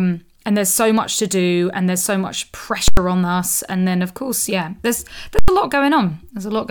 um, and there's so much to do and there's so much pressure on us and then of course yeah there's there's a lot going on there's a lot